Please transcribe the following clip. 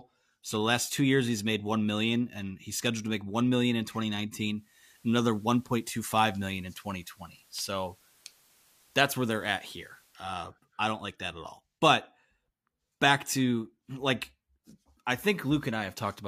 so the last two years he's made one million, and he's scheduled to make one million in 2019, another 1.25 million in 2020. So that's where they're at here. Uh, I don't like that at all. But back to like, I think Luke and I have talked